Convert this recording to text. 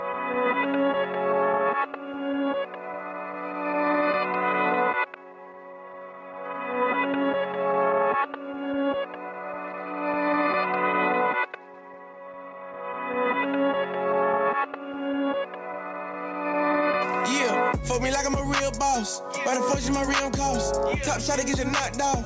Fuck me like I'm a real boss. By the fuck you my real cost. Top shot to get you knocked off.